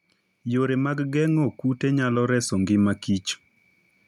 Yore mag geng'o kute nyalo reso ngima kich